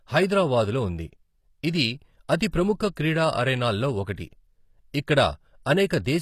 హైదరాబాదులో ఉంది. ఇది అతి ప్రముఖ క్రీడా అరేనాల్లో ఒకటి. ఇక్కడ అనేక